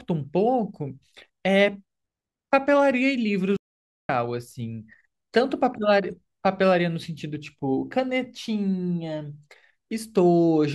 um pouco é papelaria e livros geral, assim. Tanto papelaria, papelaria no sentido, tipo, canetinha, estojo,